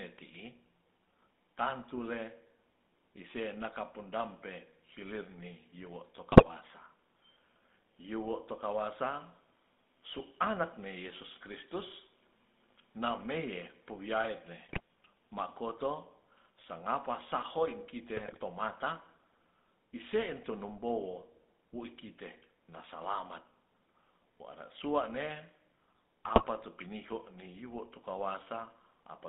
oreneti'i tantue ise nakapundampe hilirni yuwo'to kawasa su anak ne yesus kristus nameye powiyae makoto sangapa sahoing kite tomata ise'en tonumbowo wui'kite nasalamat wo arasuane apatu piniho niwiro tu kawasa apatu